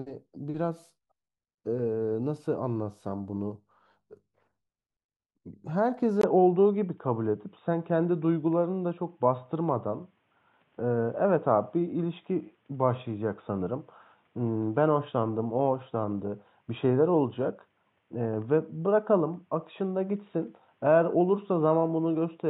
hani biraz e, nasıl anlatsam bunu? Herkese olduğu gibi kabul edip sen kendi duygularını da çok bastırmadan Ee, Evet abi bir ilişki başlayacak sanırım. Hmm, Ben hoşlandım, o hoşlandı. Bir şeyler olacak. Ee, ve bırakalım akışında gitsin. Eğer olursa zaman bunu gösterir.